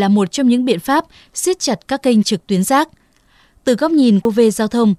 là một trong những biện pháp siết chặt các kênh trực tuyến rác. Từ góc nhìn VOV Giao thông,